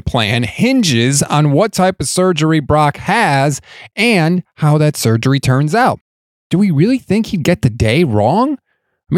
plan hinges on what type of surgery Brock has and how that surgery turns out. Do we really think he'd get the day wrong? I